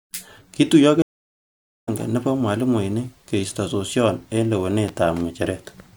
Ketoyokei nebo mwalimoini koisto sosyon eng lewenet ab ngecheret.